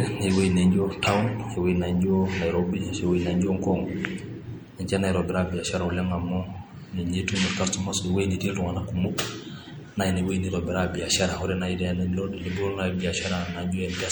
naa eweji naijo town , eweji naaijo nairobi, eweji naaijo ngong',niche naitobiraa esiai oleng amu ninye etii iltunganak kumok, naa ine weji naitobiraa biashara ,ore tinibol duonaaji biashara naaijo empesa